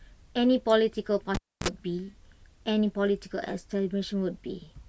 any political party would be any political establishment would be